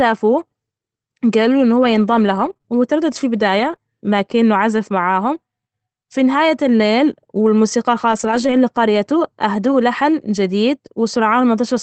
شافوه جالوا له إنه هو ينضم لهم وتردد في البداية، لكنه عزف معاهم في نهاية الليل، والموسيقى خلاص راجعين لقريته، أهدوه لحن جديد، وسرعان ما انتشر